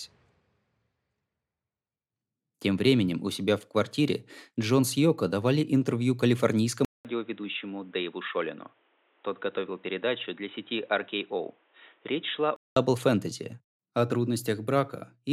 Тем временем у себя в квартире Джон с Йоко давали интервью калифорнийскому радиоведущему Дэйву Шолину. Тот готовил передачу для сети RKO. Речь шла о Double Fantasy, о трудностях брака и